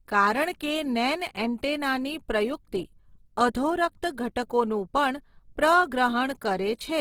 કારણકે નેન્એન્ટેનાની પ્રયુક્તિ, અધોરક્ત ઘટકોનું પણ પ્રગ્રહણ કરે છે.